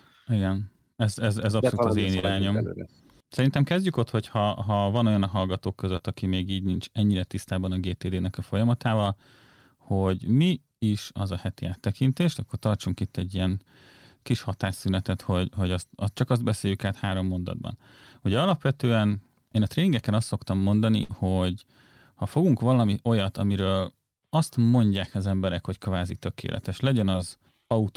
Igen, ez, ez, ez abszolút az én irányom. Előre. Szerintem kezdjük ott, hogy ha, ha van olyan a hallgatók között, aki még így nincs ennyire tisztában a GTD-nek a folyamatával, hogy mi is az a heti áttekintést, akkor tartsunk itt egy ilyen kis hatásszünetet, hogy, hogy azt, azt, csak azt beszéljük át három mondatban. Ugye alapvetően én a tréningeken azt szoktam mondani, hogy ha fogunk valami olyat, amiről azt mondják az emberek, hogy kvázi tökéletes, legyen az autók